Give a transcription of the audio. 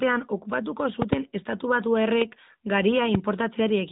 okupatuko zuten estatubatuarrek garia inportatzeari